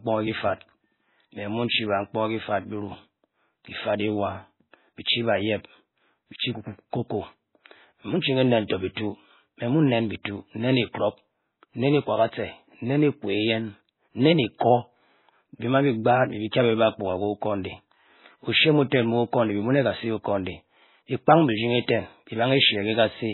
bankpunge kyi faɨ me-mu'chi bankpunge kyifad ewa. kyifad byiru. byi che bayep. byi ch. cocoa mu'chi enen tō bitu me mu wueneé byitu nuéué ekrō. anen ekō anen ekwa ka'se nnēu ekwa éyén. byiem a'byi gbaat mbi byi ky a' bé akpuga ke' okundi o-shee mu'ten byi mu' nē kasi okundi byi kpang byinging eten byi ba' shee ke' kase.